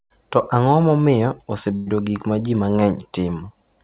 To ang’o momiyo osebedo gik ma ji mang’eny timo?